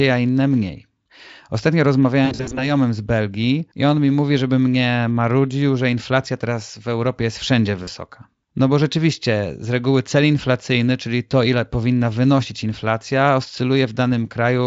a inne mniej. Ostatnio rozmawiałem ze znajomym z Belgii i on mi mówi, żeby mnie marudził, że inflacja teraz w Europie jest wszędzie wysoka. No bo rzeczywiście z reguły cel inflacyjny, czyli to ile powinna wynosić inflacja, oscyluje w danym kraju